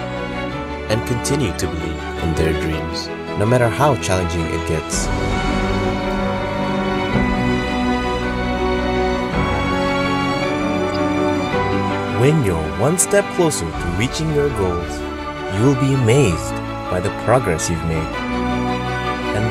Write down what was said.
and continue to believe in their dreams no matter how challenging it gets. When you're one step closer to reaching your goals, you will be amazed by the progress you've made and